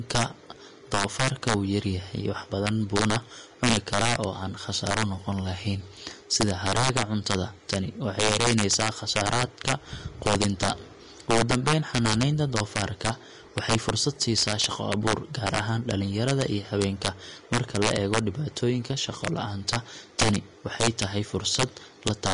doofaarku wuu yar yahay, wax badan buuna cuni karaa oo aan khasaaro noqon lahayn, sida hadhaaga cuntada. Tani waxay yareyneysaa kharashaadka quudinta. Ugu dambeyn, xanaaneynta doofaarka waxay fursad siisaa shaqo-abuur, gaar ahaan dhallinyarada iyo haweenka. Marka la eego dhibaatooyinka shaqo la’aanta, tani waxay tahay fursad la